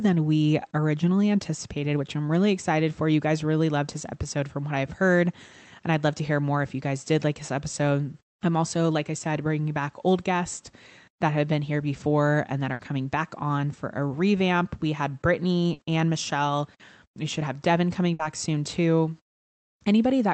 than we originally anticipated, which I'm really excited for. You guys really loved his episode from what I've heard. And I'd love to hear more if you guys did like his episode. I'm also, like I said, bringing back old guests that have been here before and that are coming back on for a revamp. We had Brittany and Michelle. We should have Devin coming back soon too. Anybody that